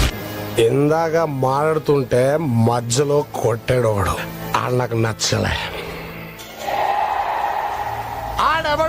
ఇందాక మాట్లాడుతుంటే మధ్యలో కొట్టాడు ఒకడు ఆడ నాకు నచ్చలే ఆడెవడు